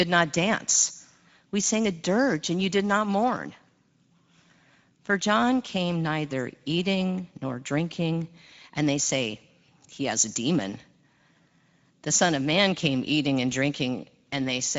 did not dance. We sang a dirge, and you did not mourn. For John came neither eating nor drinking, and they say, He has a demon. The Son of Man came eating and drinking, and they say,